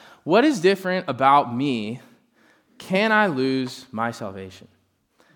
what is different about me? Can I lose my salvation?